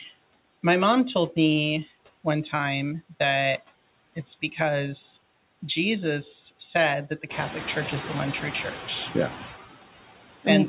My mom told me one time that it's because Jesus said that the Catholic Church is the one true church. Yeah. And